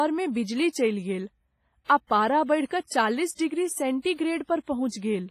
घरमे बिजली चलि गेल आ पारा बढ़ि कऽ चालिस डिग्री सेन्टीग्रेडपर पहुँचि गेल।